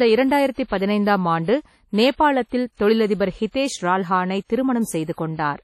இரண்டாயிரத்தி பதினைந்தாம் ஆண்டு நேபாளத்தில் தொழிலதிபர் ஹிதேஷ் ரால்ஹானை திருமணம் செய்து கொண்டார்.